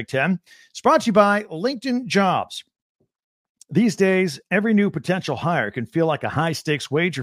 Ten is brought to you by LinkedIn Jobs. These days, every new potential hire can feel like a high stakes wager